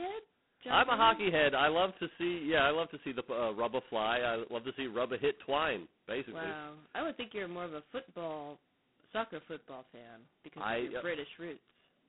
head? John I'm a hockey head. I love to see, yeah, I love to see the uh, rubber fly. I love to see rubber hit twine, basically. Wow. I would think you're more of a football, soccer football fan because of I, your uh, British roots.